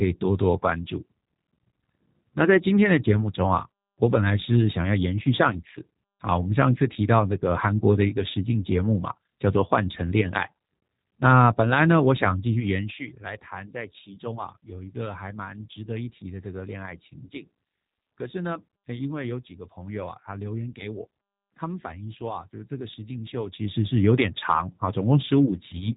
以多多关注。那在今天的节目中啊，我本来是想要延续上一次啊，我们上一次提到这个韩国的一个实境节目嘛，叫做《换乘恋爱》。那本来呢，我想继续延续来谈，在其中啊，有一个还蛮值得一提的这个恋爱情境。可是呢，因为有几个朋友啊，他留言给我，他们反映说啊，就是这个《石敬秀》其实是有点长啊，总共十五集，